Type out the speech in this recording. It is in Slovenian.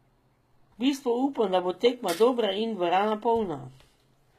V bistvu upam, da bo tekma dobra in dvorana polna.